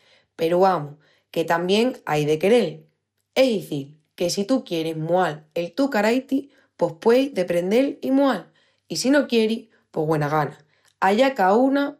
Peru, amus, tamién ai de querel. Es izil, que si tú quieris mual el tu caraiti pos pueis deprendel i mual. I si no quieris... pos güena gana. Allá caúna